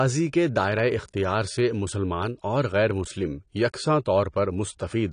قاضی کے دائرہ اختیار سے مسلمان اور غیر مسلم یکساں طور پر مستفید